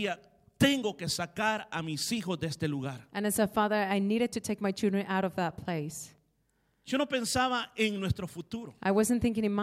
tengo que sacar a mis hijos de este lugar. Yo no pensaba en nuestro futuro.